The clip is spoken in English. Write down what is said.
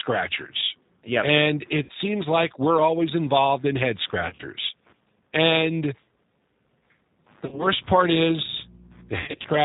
scratchers. Yep. And it seems like we're always involved in head scratchers. And the worst part is the head